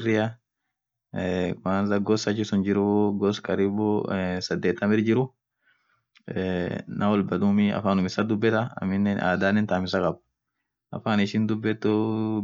birria ee kwnza gos achisun jiru gos karibu ee sadhetham irjru naam wolba afanum issa dhubethaa aminen adhanen tham issa khabaaa afan ishin dhubethu